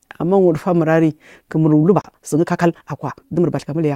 ama wudufa murari kumur luba ungu kakal kwa du mur bathuka muliya